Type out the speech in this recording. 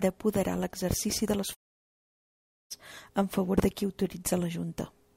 a apoderar l'exercici de les en favor de qui autoritze la Junta.